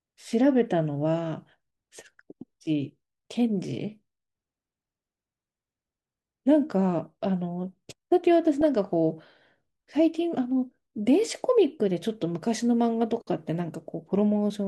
調べたのは、坂口健二なんか、あの、きっかけは私なんかこう、最近、あの、電子コミックでちょっと昔の漫画とかってなんかこう、プロモーショ